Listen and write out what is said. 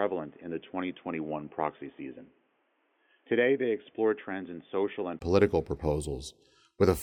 prevalent in the 2021 proxy season. Today, they explore trends in social and political proposals, with a